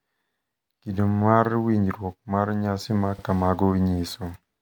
Kido mar riwruok mar nyasi ma kamago nyiso .